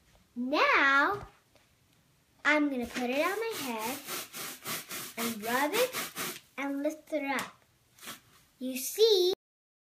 I'm going to put it on my head and rub it and lift it up. You see,